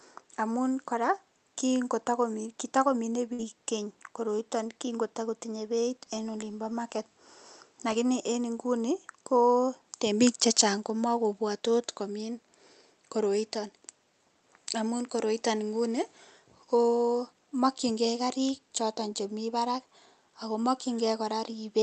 amun kora kingotakomin bik Keny koroiton kikotakotinye Beit en olimbo market lakini en inguni kobtemik Chechang komakobwate komin koroiton amun koroiton inguni ko making gei Karik choton mi Barak akomakin gei ribet